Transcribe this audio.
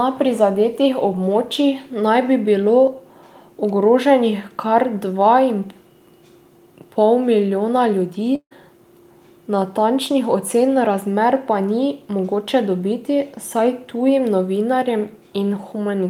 Na prizadetih območjih naj bi bilo ogroženih kar dva in pol milijona ljudi, natančnih ocen razmer pa ni mogoče dobiti, saj tujim novinarjem in